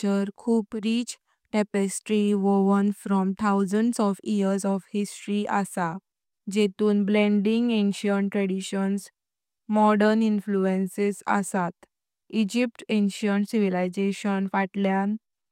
खूप समृद्ध टेपेस्ट्री आसा, जी हजारो वर्षांचे इतिहासातून विणलेली आसा। जेतूं प्राचीन परंपरांचो आणि आधुनिक प्रभावांचें मिश्रण असात। इजिप्तच्या प्राचीन सभ्यतेन फाटल्या